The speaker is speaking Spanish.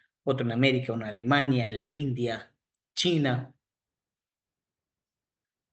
otro en América, uno en Alemania, en India, China.